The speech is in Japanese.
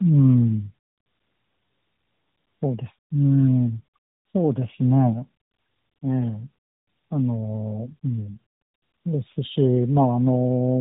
うん。そうです。うん。そうですね。ええ。あの、うん。ですし、まあ、あの、